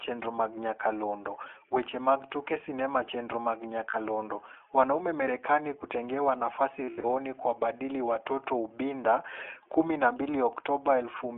chenro mag nyakalondo. Weche mag tuke sinema chenro mag nyakalondo. Wanaume Marekani kutengewa nafasi vyooni kuwabadili watoto ubinda 12 Oktoba